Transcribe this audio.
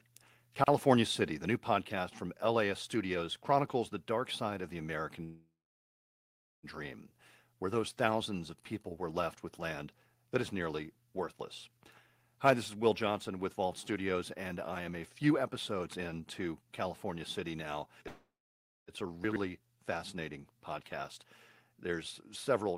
California City, the new podcast from LAS Studios, chronicles the dark side of the American dream, where those thousands of people were left with land that is nearly worthless. Hi, this is Will Johnson with Vault Studios, and I am a few episodes into California City now. It's a really fascinating podcast. There's several